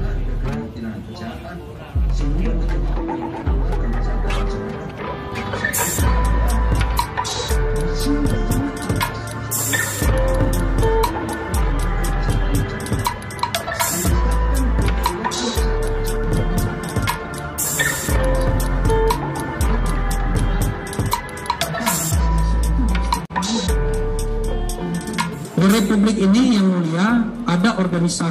Di republik ini yang mulia ada